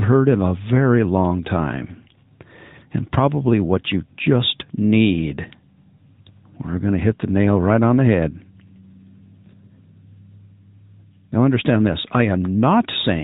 heard in a very long time. And probably what you just need. We're going to hit the nail right on the head. Now, understand this I am not saying